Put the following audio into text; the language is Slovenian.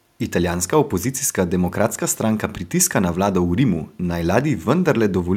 Italijanska opozicijska Demokratska stranka pritiska na vlado v Rimu, naj ladji vendarle dovoli